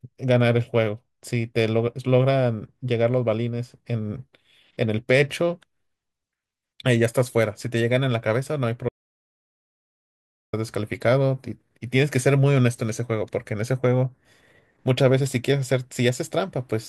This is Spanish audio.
ganar el juego. Si te log- logran llegar los balines en, en el pecho, ahí ya estás fuera. Si te llegan en la cabeza, no hay problema, descalificado y, y tienes que ser muy honesto en ese juego, porque en ese juego muchas veces si quieres hacer, si haces trampa, pues